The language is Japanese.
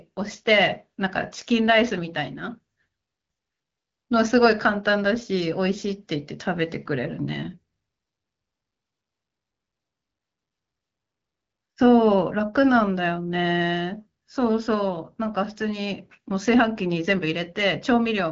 押して、なんかチキンライスみたいなのはすごい簡単だし、美味しいって言って食べてくれるね。そう、楽なんだよね。そうそう。なんか普通に、もう炊飯器に全部入れて、調味料